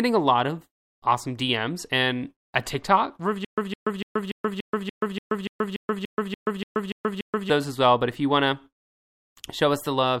getting a lot of awesome DMs, and a TikTok review, those as well. But if you want to show us the love